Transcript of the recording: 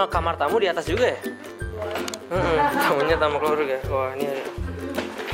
kamar tamu di atas juga ya hmm, tamunya tamu keluar keluarga wah ini ada